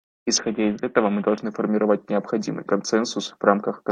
Исходя из этого мы должны формировать необходимый консенсус в рамках